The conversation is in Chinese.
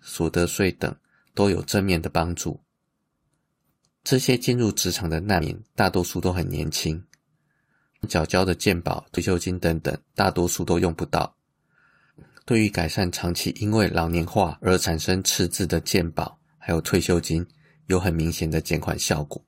所得税等都有正面的帮助。这些进入职场的难民大多数都很年轻，缴交的健保、退休金等等，大多数都用不到。对于改善长期因为老年化而产生赤字的健保，还有退休金。有很明显的减缓效果。